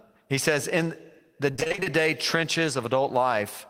he says, In the day to day trenches of adult life,